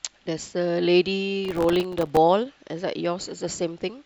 there's the lady rolling the ball is that yours is the same thing